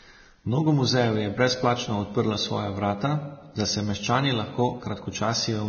Mnogo muzejev je brezplačno odprlo svoja vrata, da se meščani lahko kratkočasijo